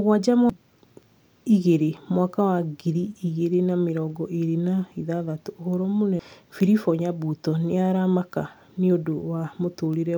mũgwanja mweri igĩrĩ mwaka wa ngiri igĩrĩ na mĩrongo ĩrĩ na ithathatũ ũhoro mũnene philip nyabuto nĩ aramaka nĩũndũ wa mũtũrĩre